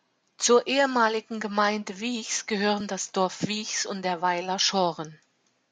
Zur ehemaligen Gemeinde Wiechs gehören das Dorf Wiechs und der Weiler Schoren.